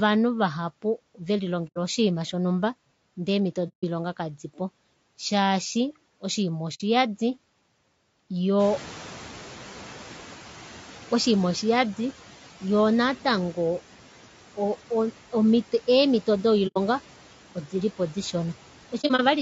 Ovanhu vahapu velilongela oshiima shonumba ndee eemito doilonga kadipo shaashi oshiima oshiyadi yoo oshiima oshiyadi yoo natango o- o- omito eemito doilonga odilipo dishona oshima vali